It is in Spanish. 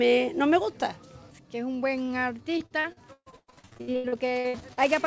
me, no me gusta. Que es un buen artista y lo que ha